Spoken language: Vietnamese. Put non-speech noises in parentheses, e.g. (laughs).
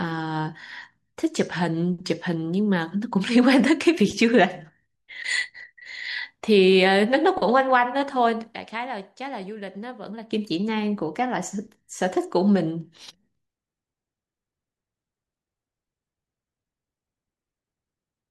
Ờ, thích chụp hình, chụp hình nhưng mà nó cũng (laughs) liên quan tới cái việc du lịch. Thì ờ, nó nó cũng quanh quanh đó thôi. Đại khái là chắc là du lịch nó vẫn là kim chỉ nam của các loại sở, sở thích của mình.